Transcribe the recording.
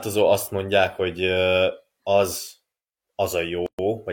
azt mondják, hogy az, az a jó,